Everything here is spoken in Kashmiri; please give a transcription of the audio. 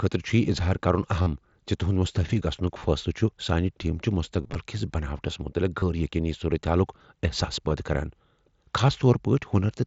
خٲطرٕ چُھ یہِ اظہار کرن اہم زِ تہنٛد مستعفی گژھنک فٲصلہٕ چھ سٲنۍ ٹیم چہ مستقبل کس بناوٹس متعلق غٲر یقینی صورتحالک احساس پٲدٕ کران، خاص طور پٲٹھۍ ہنر تہٕ